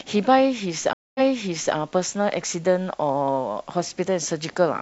he buy his uh personal accident or hospital and surgical